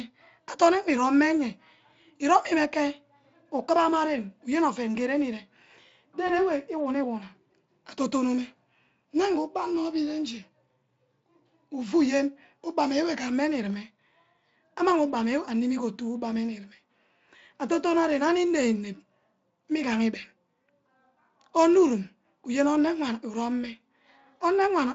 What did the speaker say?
adorn we rome enye iromína ke ukuma ren uyen oven nge ren íre den ewe íwuna íwuna atorn torn meh nine nge uba wo íre nj́e ufu íyen ubamewor gameh nní reime amang uba meh wor anímí ke otu ní reme atorn torno ren amí ínem ínem ínem mmí gaha ígene ornurum urum